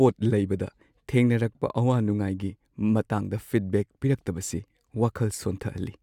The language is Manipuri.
ꯄꯣꯠ ꯂꯩꯕꯗ ꯊꯦꯡꯅꯔꯛꯄ ꯑꯋꯥ-ꯅꯨꯡꯉꯥꯏꯒꯤ ꯃꯇꯥꯡꯗ ꯐꯤꯗꯕꯦꯛ ꯄꯤꯔꯛꯇꯕꯁꯤ ꯋꯥꯈꯜ ꯁꯣꯟꯊꯍꯜꯂꯤ ꯫